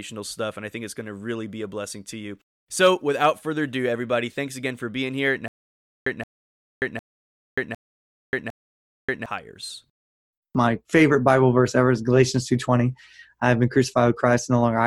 stuff. And I think it's going to really be a blessing to you. So, without further ado, everybody, thanks again for being here. Now, Hyers. My favorite Bible verse ever is Galatians 2.20. I have been crucified with Christ, no longer I